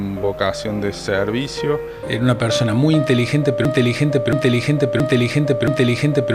vocación de servicio. Era una persona muy inteligente pero